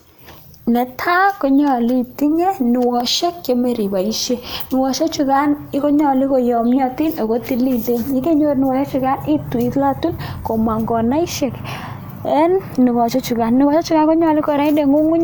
netai komeche itinye nuashek chepaishe konyalu koyamyatin ako tililen akitui komang konaishek yache kora inde nyukunyek